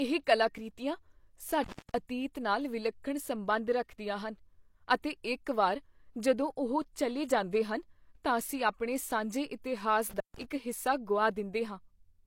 ਇਹ ਕਲਾਕ੍ਰਿਤੀਆਂ ਸਾਡੇ ਅਤੀਤ ਨਾਲ ਵਿਲੱਖਣ ਸੰਬੰਧ ਰੱਖਦੀਆਂ ਹਨ, ਅਤੇ ਇੱਕ ਵਾਰ ਜਦੋਂ ਉਹ ਚੱਲੇ ਜਾਂਦੇ ਹਨ, ਤਾਂ ਅਸੀਂ ਆਪਣੇ ਸਾਂਝੇ ਇਤਿਹਾਸ ਇੱਕ ਹਿੱਸਾ ਗੁਆ ਦਿੰਦੇਹਾਂ।